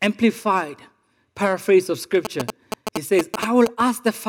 amplified paraphrase of Scripture, he says, I will ask the